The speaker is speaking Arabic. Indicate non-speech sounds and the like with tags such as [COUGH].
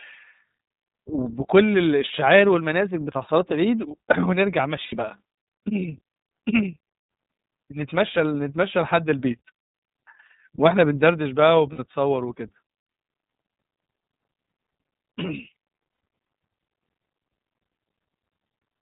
وبكل الشعائر والمناسك بتاع صلاة العيد و- [CLEARS THROAT] ونرجع مشي بقى [CLEARS THROAT] نتمشى نتمشى لحد البيت واحنا بندردش بقى وبنتصور وكده